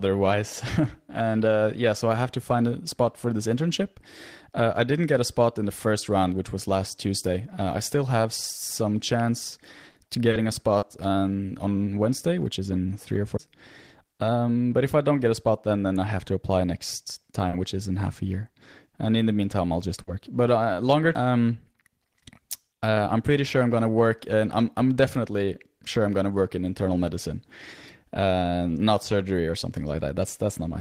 otherwise. and uh, yeah, so I have to find a spot for this internship. Uh, I didn't get a spot in the first round, which was last Tuesday. Uh, I still have some chance to getting a spot on, on Wednesday, which is in three or four days. Um, but if I don't get a spot, then then I have to apply next time, which is in half a year. And in the meantime, I'll just work. But uh, longer Um, uh, I'm pretty sure I'm going to work, and I'm, I'm definitely sure I'm going to work in internal medicine, uh, not surgery or something like that. That's that's not my